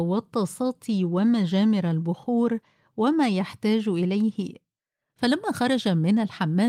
والتصاطي ومجامر البخور وما يحتاج اليه فلما خرج من الحمام